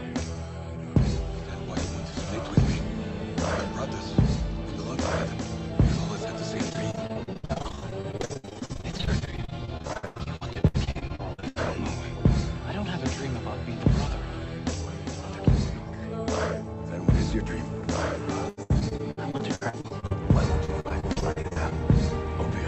your dream? I want to travel. Why won't you fight for like that? Opium.